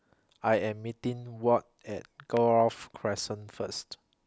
I Am meeting Wyatt At Grove Crescent First